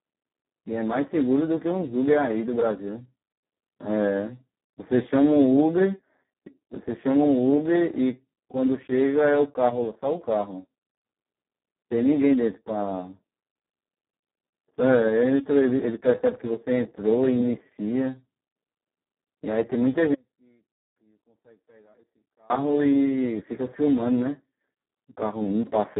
E é mais seguro do que uns Uber aí do Brasil. É. Você chama um Uber, você chama um Uber e quando chega é o carro, só o carro. Tem ninguém dentro pra. Só é, entra, ele, ele percebe que você entrou, inicia. E aí tem muita gente carro e fica filmando, né? Um carro indo pra frente